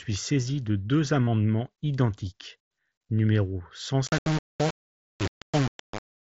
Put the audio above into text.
suis saisi de deux amendements identiques, numéros cent cinquante-trois et trente-trois.